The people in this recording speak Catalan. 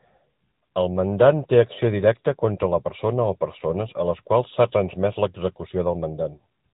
El mandant té acció directa contra la persona o persones a les quals s'ha transmès l'execució del mandat.